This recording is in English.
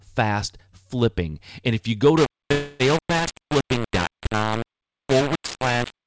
Fast flipping. And if you go to failfastflipping.com forward slash just